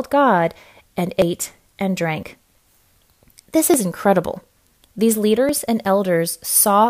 God, and ate and drank. This is incredible. These leaders and elders saw